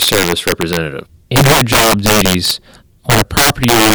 service representative. In her job duties, when a property owner